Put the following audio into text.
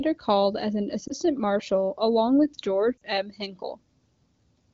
later called as an Assistant Marshall along with George M. Hinkle.